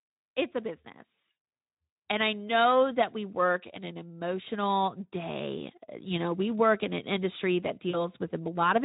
it's a business. And I know that we work in an emotional day. Eh, you know, we work in an industry that deals with a lot of